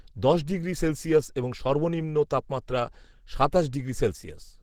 দশ degree Celsius এবং সর্বনিম্ন তাপমাত্রা সাতাশ ডিগ্রি সেলসিয়াস